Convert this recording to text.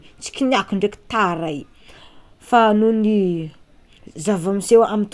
tsy kiniako ndraiky tara io fa noho ny zavamiseo amy